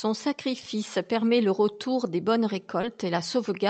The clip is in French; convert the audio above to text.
Son sacrifice permet le retour des bonnes récoltes et la sauvegarde